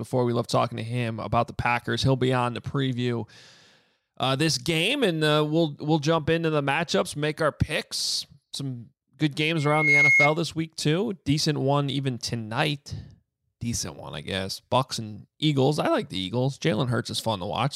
before. We love talking to him about the Packers. He'll be on the preview uh, this game, and uh, we'll we'll jump into the matchups, make our picks. Some good games around the NFL this week too. Decent one even tonight decent one, I guess. Bucks and Eagles. I like the Eagles. Jalen Hurts is fun to watch.